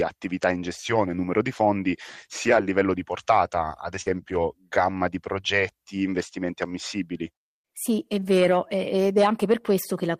attività in gestione, numero di fondi, sia a livello di portata, ad esempio gamma di progetti, investimenti ammissibili. Sì, è vero, ed è anche per questo che la